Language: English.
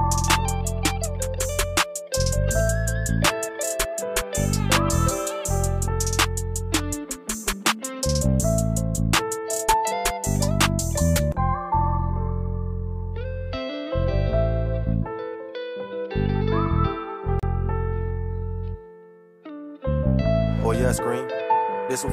Thank that Sxream. This one